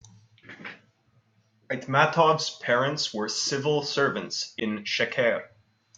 Aitmatov's parents were civil servants in Sheker.